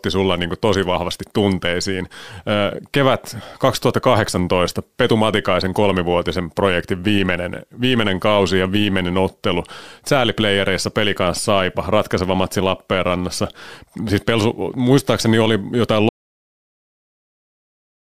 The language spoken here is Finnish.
sulla niin tosi vahvasti tunteisiin. Kevät 2018, Petu Matikaisen kolmivuotisen projektin viimeinen, viimeinen kausi ja viimeinen ottelu. Sääliplayereissa peli kanssa Saipa, ratkaiseva matsi Lappeenrannassa. Siis Pelsu, muistaakseni oli jotain